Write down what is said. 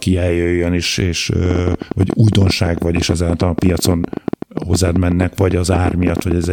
eljöjjön, és, és vagy újdonság vagy, és ezáltal a piacon hozzád mennek, vagy az ár miatt, vagy ez